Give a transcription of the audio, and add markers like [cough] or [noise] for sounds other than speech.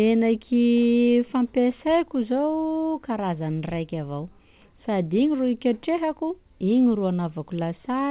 menaky [hesitation] fampiasaiko zô karazany raika avao: sady igny ro iketrehako, igny ro agnanaovako lasary,